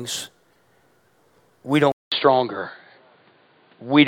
things, we don't get stronger. We